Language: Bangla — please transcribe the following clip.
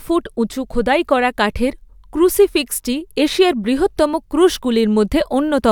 ফুট উঁচু খোদাই করা কাঠের ক্রুসিফিক্সটি এশিয়ার বৃহত্তম ক্রুশগুলির মধ্যে অন্যতম।